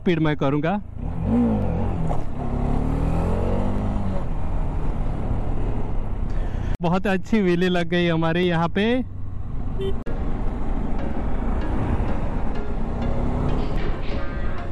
speed में करूँगा बहुत अच्छी वीली लग गई हमारे यहाँ पे